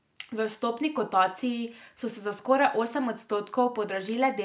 V vstopni kotaciji so se za skoraj osem odstotkov podražile